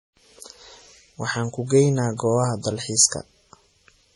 Waxan kugeynax gowax dalkxiska.